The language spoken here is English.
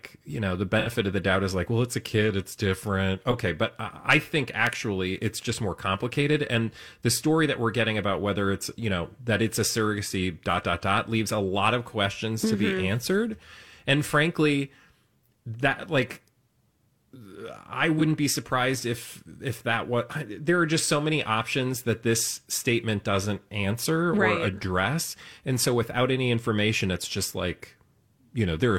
you know, the benefit of the doubt is like, well, it's a kid, it's different. Okay. But I, I think actually it's just more complicated. And the story that we're getting about whether it's, you know, that it's a surrogacy dot, dot, dot leaves a lot of questions mm-hmm. to be mm-hmm. answered. And frankly, that, like, I wouldn't be surprised if if that was there are just so many options that this statement doesn't answer or right. address. And so without any information it's just like you know, there are